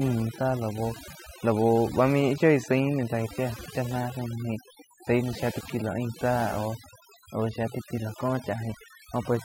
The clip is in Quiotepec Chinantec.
mú zá lau-lau bá main shoi záin chá náh shía tai kilo ain záh au zhía tai kilo có chá jain jo pues